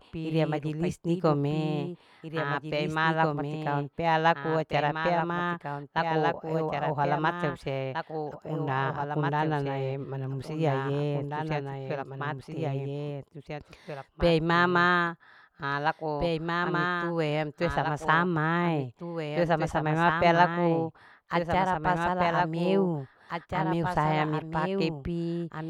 pi. rupai tidupi iria majelis nikome ha pea ama laku mati kau pea lakue cara pea ma laku au eu halamate husee aku unda. aku undana nae mana musia ye musiae tiko laku matie pe imama ha laku ami tuae. ami tua sama samae tue sama. samae pea laku acara pasala ameu. ameu